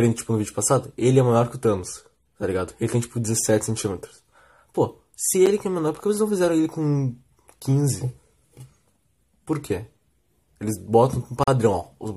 tipo, no vídeo passado, ele é maior que o Thanos, tá ligado? Ele tem tipo 17 centímetros. Pô, se ele que é menor, por que eles não fizeram ele com 15? Por quê? Eles botam um padrão, ó. Os